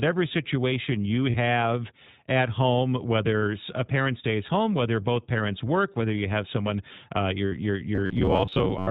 Whatever situation you have at home, whether a parent stays home, whether both parents work, whether you have someone, uh, you're, you're, you're, you also are